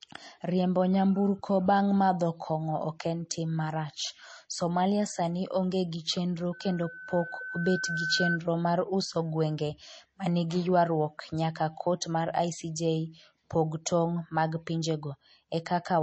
'riembo nyamburko bang’ madho kong’o ok en tim marach” “Somalia sani onge gi chenro kendo pok obet gi chenro mar uso gwenge ma nigi ywaruok nyaka kot mar ICJ pog tong’ mag pinjego,” e kaka